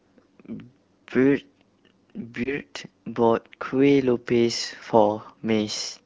Byrd bought Kueh Lopes for Mace